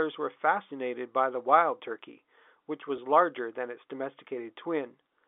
were fascinated by the wild turkey, which was larger than its domesticated twin.